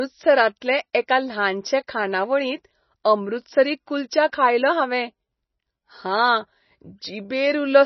अमृतसरांतले एका ल्हानशे खाणावळींत अमृतसरी कुल्चा खायलो हावें. हा, जिबेर उरलो